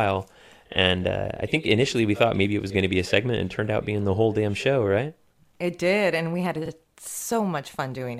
while. And uh, I think initially we thought maybe it was going to be a segment and turned out being the whole damn show, right? It did. And we had a, so much fun doing